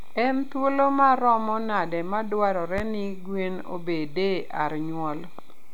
En thuolo maromo nade madwarore ni gwen ebede ar nyuol?